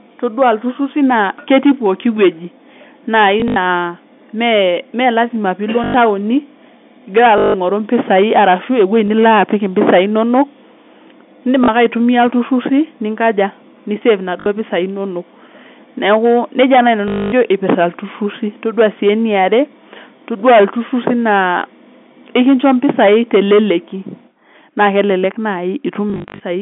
toduaa ilturruri naa ketii pooki wueji nai naa mee lazima piioo ntaoni igira alo aing'oru mpisai arashu ewuei niloapik impisai inonok indim ake aitumia ilturruri ninkaja? Nisev naduo pisai inonok neaku neija nai nanu ajo eipirta ilturruri. Toduaa sii eniare, toduaa ilturruri naa eikincho mpisai teleleki naakelelek nai itum impisai